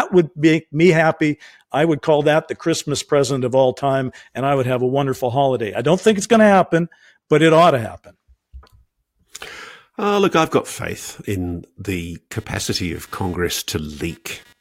would make me happy i would call that the christmas present of all time and i would have a wonderful holiday i don't think it's going to happen but it ought to happen uh, look, I've got faith in the capacity of Congress to leak.